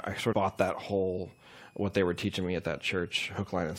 I sort bought that whole what they were teaching me at that church hook, line, and